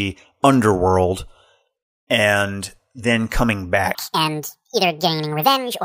underworld, and then coming back and either gaining revenge